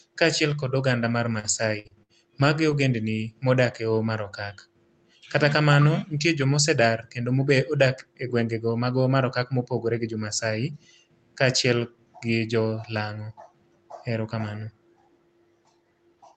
kaachiel kod oganda mar Maasai magi ogendni modak e Hoho mar Okak. Kata kamano nitie joma osedar kendo modak e gwengego magHoho mar Okak mopogore gi jo Maasai kaachiel gi jo Lang'o. Erokamano.